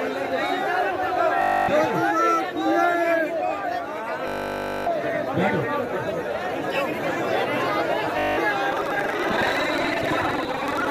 पहले है